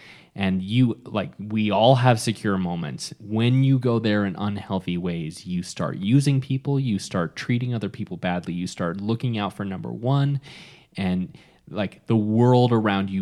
And you like we all have secure moments. When you go there in unhealthy ways, you start using people, you start treating other people badly, you start looking out for number 1 and like the world around you